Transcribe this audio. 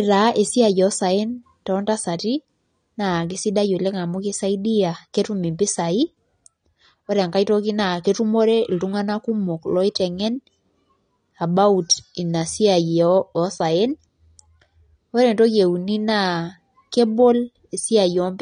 taa esiai oosaen toontasati amu kisaidia ketum mpisaai ore enkae toki naa ketum iltung'anak kumok niteng'en about ina siai oosaen ore entoki euni naa kebol esiai